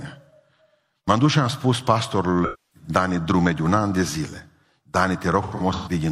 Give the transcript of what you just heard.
bine. M-am dus și am spus pastorului Dani Drume de un an de zile, Dani, te rog frumos să vii în